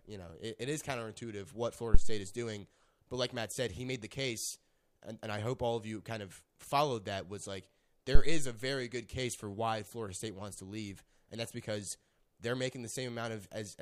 you know it, it is counterintuitive what Florida State is doing, but like Matt said, he made the case, and, and I hope all of you kind of followed that was like there is a very good case for why Florida State wants to leave, and that's because they're making the same amount of as